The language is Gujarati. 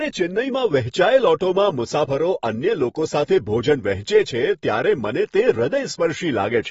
ચેન્નઈમાં વહેંચાયેલ ઓટોમાં મુસાફરો અન્ય લોકો સાથે ભોજન વહેંચે છે ત્યારે મને તે હૃદયસ્પર્શી લાગે